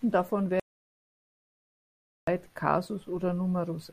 davon werden Zeit, Kasus oder Numerus